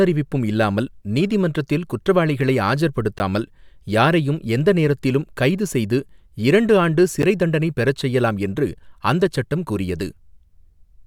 முன்னறிவிப்பும் இல்லாமல் நீதிமன்றத்தில் குற்றவாளிகளை ஆஜர்படுத்தாமல் யாரையும் எந்தநேரத்திலும் கைது செய்து இரண்டு ஆண்டு சிறை தண்டனை பெறச் செய்யலாம் என்று அந்தச் சட்டம் கூறியது.